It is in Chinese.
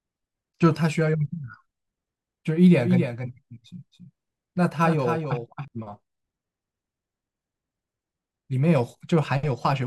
就是它需要用，就是一点跟，那它有化学物质吗？里面有就含有化学